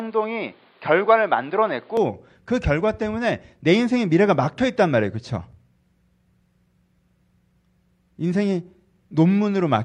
행동이 결과를 만들어냈고 그 결과 때문에 내 인생의 미래가 막혀 있단 말이에요. 그렇죠? 인생이 논문으로 막혀